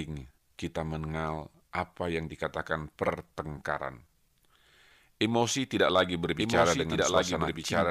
sering kita mengenal apa yang dikatakan pertengkaran. Emosi tidak lagi berbicara dengan suasana cinta